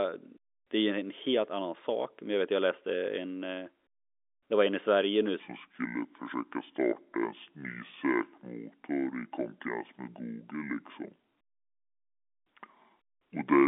det är ju en helt annan sak, men jag vet jag läste en eh, det var en i Sverige nu som skulle försöka starta en ny sökmotor i konkurrens med Google liksom. Och det är